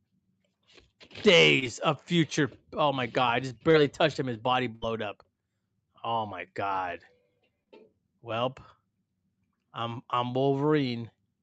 Days of Future. Oh my god! I just barely touched him. His body blowed up. Oh my god. Welp. I'm I'm Wolverine